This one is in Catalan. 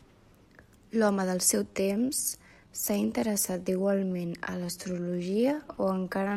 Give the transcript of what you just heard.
L'Home del seu temps, s'ha interessat igualment a l'astrologia o encara